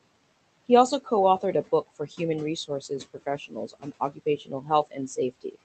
He also co-authored a book for human resources professionals on occupational health and safety.